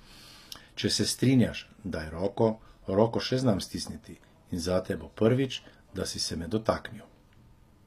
Če se strinjaš, daj roko, roko še znam stisniti, in zate bo prvič, da si se me dotaknil.